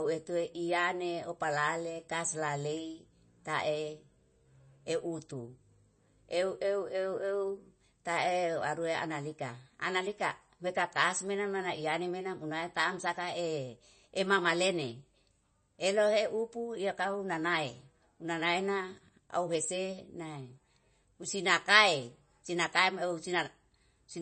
auw etue iyane oplale kas lalei tae eutu. Euw euw euw euw tae warue analika, analika mekakas mena-mena iyane mena munai tamsa kae emama lene. Elohe upupu iyekau nanae, nanaena auhese na usinakae. Usinakai ou sina